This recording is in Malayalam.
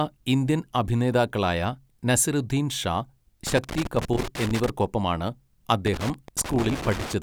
ഇന്ത്യൻ അഭിനേതാക്കളായ നസീറുദ്ദീൻ ഷാ, ശക്തി കപൂർ എന്നിവർക്കൊപ്പമാണ് അദ്ദേഹം സ്കൂളിൽ പഠിച്ചത്.